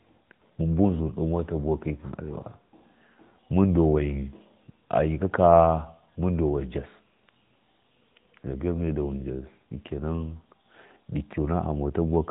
mun buwun zuu domata buwakɨ gikɨn arewa mun dawa a bikaka man dawun jos dagai mane jas shikana ndɨki yuna mata vuwahiyu